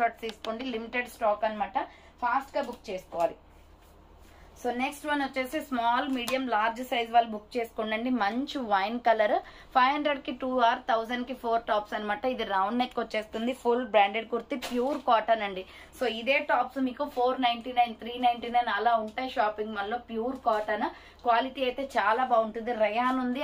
shot తీసుకోండి limited stock అనమాట ఫాస్ట్గా బుక్ చేసుకోవాలి సో నెక్స్ట్ వన్ వచ్చేసి స్మాల్ మీడియం లార్జ్ సైజ్ వాళ్ళు బుక్ చేసుకోండి మంచి వైన్ కలర్ ఫైవ్ హండ్రెడ్ కి టూ ఆర్ థౌసండ్ కి ఫోర్ టాప్స్ అనమాట ఇది రౌండ్ నెక్ వచ్చేస్తుంది full branded kurti pure cotton అండి సో ఇదే టాప్స్ మీకు four ninety nine three nine అలా ఉంటాయి షాపింగ్ మాల్లో ప్యూర్ కాటన్ క్వాలిటీ అయితే చాలా బాగుంటుంది రయాన్ ఉంది